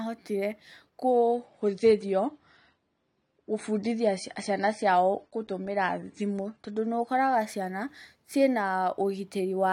nĩmahotire kũhũthĩrio gũbũndĩthia ciana ciao, gũtũmĩra thimũ. Tondũ nĩ ũkoraga ciana ciĩna ũgitĩri wa